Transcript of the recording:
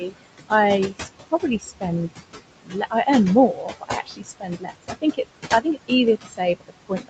I probably spend I earn more, but I actually spend less. I think it's I think it's easier to save at the point that I am